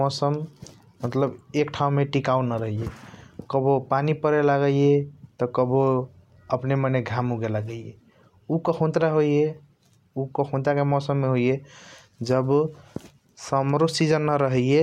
मौसम मतलब एक ठाऊ मे टिकाऊ न रहैया । काबों पनि पड़े लागैया त कबो अपने मने घंम लगे लागैया उ ककहूँतर होइया उ ककहूँतर मौसम मे होइया । जब समर सीजन न